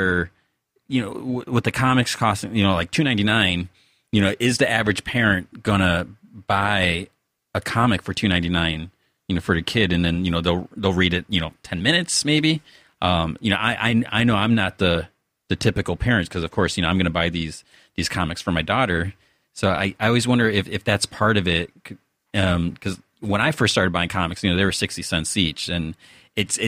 you know, with the comics costing, you know, like two ninety nine, you know, is the average parent gonna buy a comic for two ninety nine? You know, for the kid, and then you know they'll they'll read it, you know, ten minutes maybe. Um, you know, I, I I know I'm not the the typical parents because of course you know I'm going to buy these these comics for my daughter. So I, I always wonder if, if that's part of it because um, when I first started buying comics, you know, they were 60 cents each. And it's, it